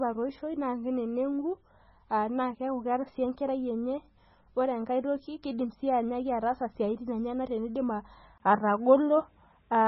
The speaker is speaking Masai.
atoishoyu naa keneneng'u , naa keeku keeta enkerai enye naa keku kedim atasa esiai tenegolu